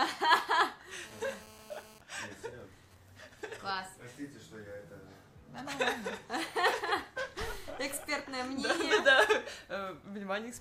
Класс. Простите, что я это... Экспертное мнение. Да, да. Э, внимание,